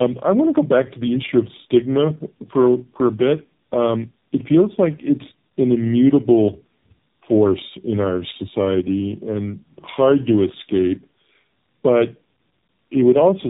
Um, I want to go back to the issue of stigma for for a bit. Um, it feels like it's an immutable force in our society and hard to escape, but it would also